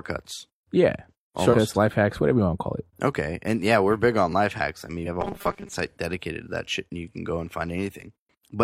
shortcuts. Yeah. Almost. Shortcuts, life hacks, whatever you want to call it. Okay. And yeah, we're big on life hacks. I mean, have a whole fucking site dedicated to that shit and you can go and find anything. But